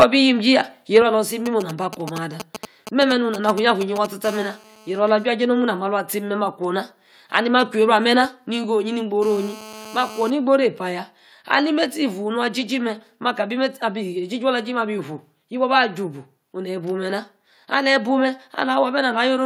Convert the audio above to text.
bi yim kwo meh. ada. meh-meh nu-na awu-wu-yi waa tsa-tsa meh meh-na yeru. ahu aja-jie nomu-mu. na alu atiem meh. ma-kwo na. ma-akwu yeru-ah-meh na. ani ma akwo yeru na. ni igboru oh-yì, ma kwo ni-igboru epa yaa. ali. ime-tie ifuu. na jiji meh. ma-ka bi íme-tie. eji-ji ala aji-ji meh abi fuu. yie bua ba. ju-fuu ne-bu-meh. ala-waah na.